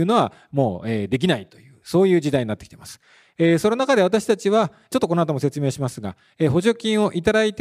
うのはもう、えできないというそういう時代になってきてます。えその中で私たちは、ちょっとこの後も説明しますが、え補助金をいただいて